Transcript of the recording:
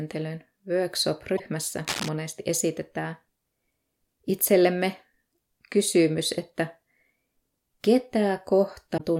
workshop-ryhmässä monesti esitetään itsellemme kysymys, että ketä kohtaan